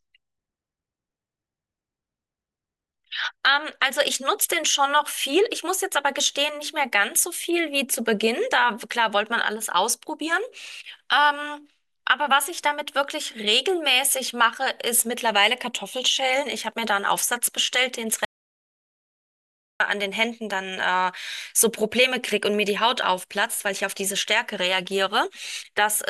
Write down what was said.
ähm, also ich nutze den schon noch viel. Ich muss jetzt aber gestehen, nicht mehr ganz so viel wie zu Beginn. Da, klar, wollte man alles ausprobieren. Ähm, aber was ich damit wirklich regelmäßig mache, ist mittlerweile Kartoffelschälen. Ich habe mir da einen Aufsatz bestellt, den es an den Händen dann äh, so Probleme kriege und mir die Haut aufplatzt, weil ich auf diese Stärke reagiere. Das